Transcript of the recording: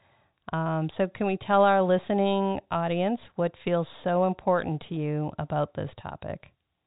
Um, so, can we tell our listening audience what feels so important to you about this topic?